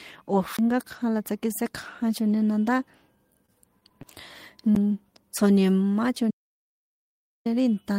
o̱ tinkákjan la tsakitsjekjachoni la ndá nnn tso̱ni̱máchoni ri inta